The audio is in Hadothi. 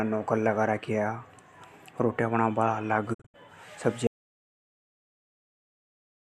ने नौकर लगा राख्या, रोटियां हाला अलग, सब्जी